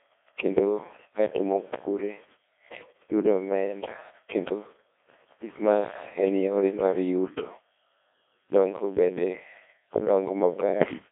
kendo ng'at mopure yudo omenda kendo ma en yore mar yuto, dong'o bende odong'o maber